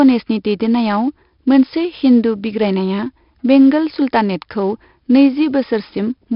गणेशनि दैदेन्नायाव मोनसे हिन्दू बिग्रायनाया बेंगल सुल्तानेतखौ नैजि बोसोरसिम